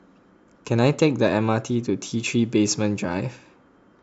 can I take the M R T to T three Basement Drive